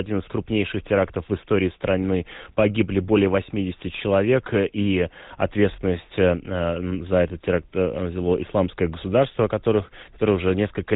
один из крупнейших терактов в истории страны. Погибли более 80 человек, и ответственность за этот теракт взяло исламское государство, которых, которое уже несколько